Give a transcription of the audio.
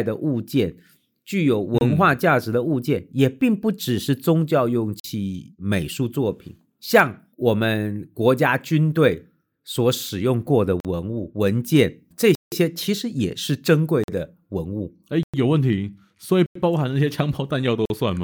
的物件、具有文化价值的物件，也并不只是宗教用器、美术作品，像我们国家军队。所使用过的文物、文件，这些其实也是珍贵的文物。哎，有问题，所以包含那些枪炮弹药都算